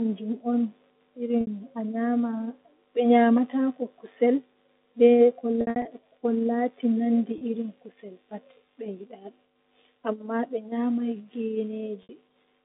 kanjum woni lewru jei arandewol haa nduubu kanjum be wiyata janwari ko wadi bo lewru nai kanjum be danyi amkanjum